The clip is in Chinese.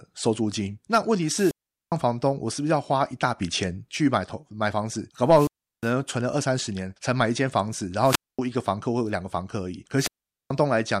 收租金？那问题当房东，我是不是要花一大笔钱去买头买房子？搞能存了二三十年才买一间房子，然租一个房客或两个房客而已。可房东来讲，